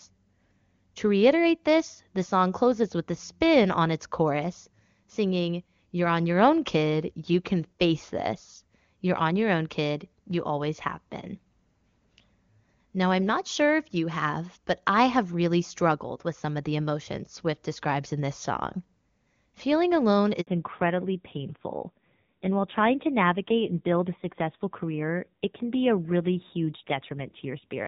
To reiterate this, the song closes with a spin on its chorus, singing, You're on your own, kid, you can face this. You're on your own, kid, you always have been. Now, I'm not sure if you have, but I have really struggled with some of the emotions Swift describes in this song. Feeling alone is incredibly painful, and while trying to navigate and build a successful career, it can be a really huge detriment to your spirit.